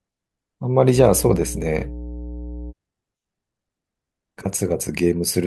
あんまりじゃあそうですね。ガツガツゲームする